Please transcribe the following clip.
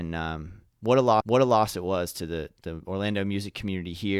um, what a loss it was to the, the Orlando music community here.